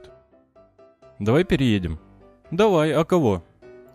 Давай переедем. Давай, а кого?